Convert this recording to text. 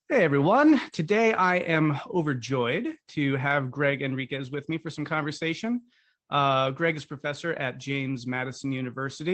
Hey everyone. Today I am overjoyed to have Gregg Henriques with me for some conversation. Uh, Greg is professor at James Madison University.